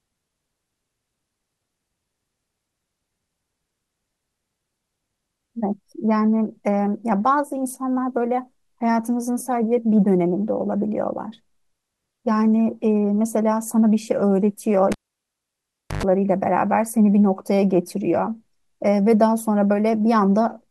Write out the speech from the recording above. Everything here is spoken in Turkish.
Evet, yani e, ya bazı insanlar böyle hayatımızın sadece bir döneminde olabiliyorlar. Yani e, mesela sana bir şey öğretiyor, yaşattıklarıyla beraber seni bir noktaya getiriyor. E, ve daha sonra böyle bir anda